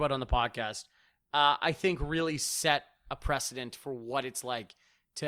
about on the podcast, uh, I think really set a precedent for what it's like